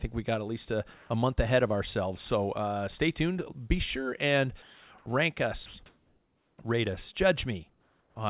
think we got at least a, a month ahead of ourselves. So uh, stay tuned. Be sure and rank us, rate us, judge me on